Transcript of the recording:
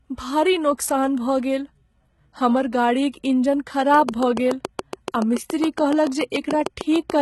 भारी नोकसान भऽ गेल। हमर गाड़ीक इंजन खराब भऽ गेल आ मिस्तिरी कहलक जे एकरा ठीक